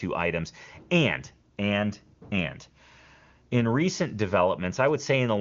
two items. And, and, and. In recent developments, I would say in the